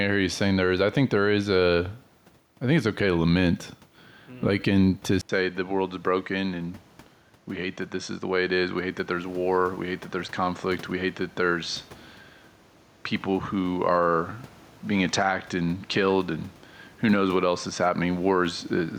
I hear you saying there is I think there is a I think it's okay to lament, mm-hmm. like and to say the world's broken and we hate that this is the way it is. We hate that there's war. We hate that there's conflict. We hate that there's people who are being attacked and killed and who knows what else is happening. Wars is